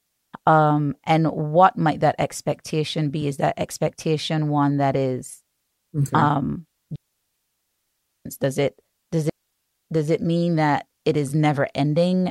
Um, and what might that expectation be? Is that expectation one that is okay. um, does it does does it mean that it is never ending